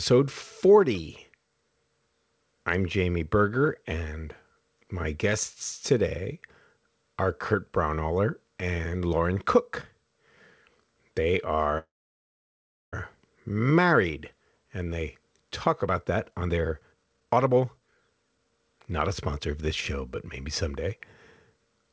episode 40. I'm Jamie Berger, and my guests today are Kurt Braunohler and Lauren Cook. They are married, and they talk about that on their Audible, not a sponsor of this show, but maybe someday,